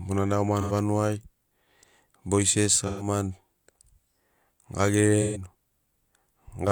monana e iagomani vanugai bois gesi iagomani ga gereni ga